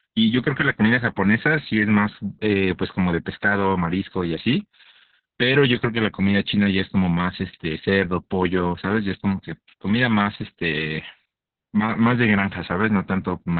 Y yo creo que la comida japonesa sí es más, eh, pues como de pescado, marisco y así, pero yo creo que la comida china ya es como más, este, cerdo, pollo, ¿sabes? Ya es como que pues, comida más, este, más, más de granja, ¿sabes? No tanto